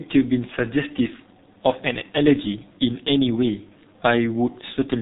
picture been suggestive of an allergy in any way I would certainly